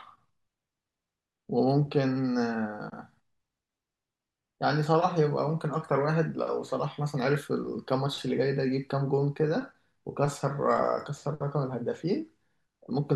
وممكن آه، يعني صلاح يبقى ممكن أكتر واحد لو صلاح مثلا عرف الكام ماتش اللي جاي ده يجيب كام جون كده وكسر آه، كسر رقم الهدافين ممكن